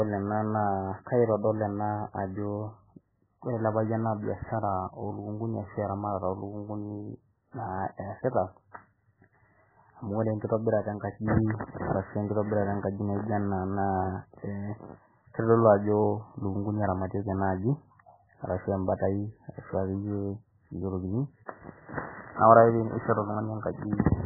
ena naa kaitodol ajo ore ele payian naa biashara ashu eramatare olukunkuni naa esita amu ore enkitobirata enkaji naijo ena naa keitodolu ajo lukunkuni eramatieki ena aji, orashu emabatai akeyie ekule tokiting naa ore ake pee ishet oltungani